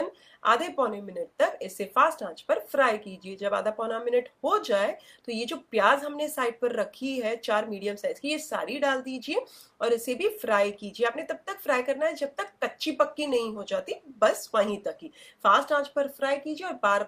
आधे पौने मिनट तक इसे फास्ट आंच पर फ्राई कीजिए जब आधा पौना मिनट हो जाए तो ये जो प्याज हमने साइड पर रखी है चार मीडियम साइज की ये सारी डाल दीजिए और इसे भी फ्राई कीजिए आपने तब तक फ्राई करना है जब तक कच्ची पक्की नहीं हो जाती बस वहीं तक ही फास्ट आँच पर फ्राई कीजिए और बार